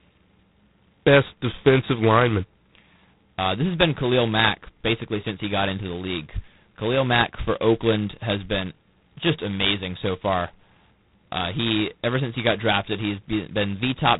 best defensive lineman. Uh, this has been Khalil Mack basically since he got into the league. Khalil Mack for Oakland has been just amazing so far. Uh, he ever since he got drafted, he's been the top